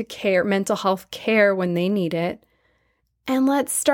care, mental health care when they need it. And let's start